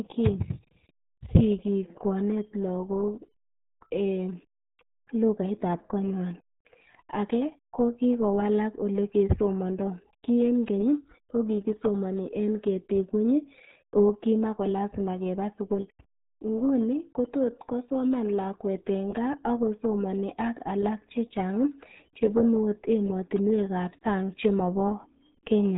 sigik konet lagok en lugaitab konwan ake kokikowalak ole kesomondo kii en kenyi kokikisomoni en ketik ngwenyi oo kimakolasima kepa sugul nguni kotot kosoman lawet en kaa akosomoni alak chechang chebunu ot emotinwek ab sang chemobo kenya